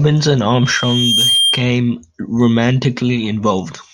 Robbins and Armstrong became romantically involved.